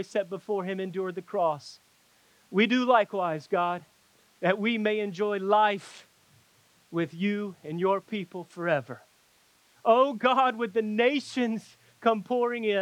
set before him, endured the cross. We do likewise, God, that we may enjoy life with you and your people forever. Oh God, would the nations come pouring